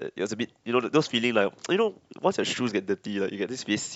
it was a bit you know those feeling like you know once your shoes get dirty right you get the very sian